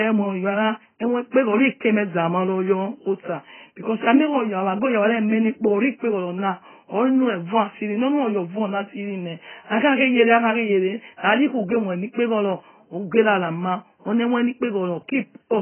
iremo aiwara emokpeghoro ikere me zo' moooyo osa because aimia oya magha oya khamie lekpa ohire vo'as ri le ulo lo oya vcasici akha kha rele akhakha ge rele khaci ughe moile ughe ra ramia olemoile ekpeghoro ra